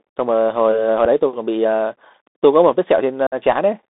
xong rồi hồi hồi đấy tôi còn bị ờ, tôi có một vết sẹo trên ờ, trán ấy